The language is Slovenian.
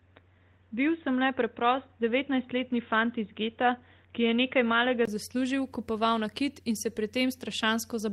Bil sem le preprost devetnajstletni fant iz geta, ki je nekaj malega zaslužil, kupoval nakit in se pri tem strašansko